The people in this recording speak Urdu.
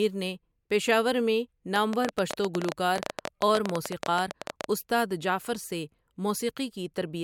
میر نے پشاور میں نامور پشتو گلوکار اور موسیقار استاد جعفر سے موسیقی کی تربیت